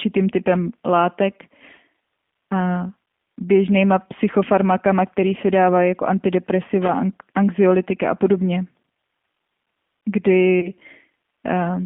určitým typem látek a běžnýma psychofarmakama, který se dávají jako antidepresiva, anxiolitika a podobně. Kdy uh,